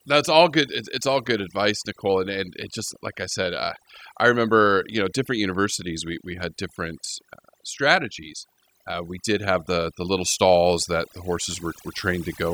That's all good. It's all good advice, Nicole. And, and it just, like I said, uh, I remember, you know, different universities, we, we had different uh, strategies. Uh, we did have the the little stalls that the horses were, were trained to go